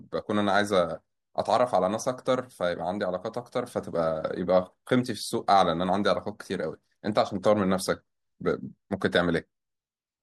بكون انا عايز اتعرف على ناس اكتر فيبقى عندي علاقات اكتر فتبقى يبقى قيمتي في السوق اعلى ان انا عندي علاقات كتير قوي انت عشان تطور من نفسك ب- ممكن تعمل ايه